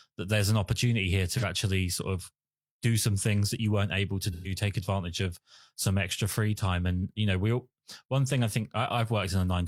that there's an opportunity here to actually sort of do some things that you weren't able to take advantage of some extra free time. And, you know, we all, one thing I think I, have worked in a nine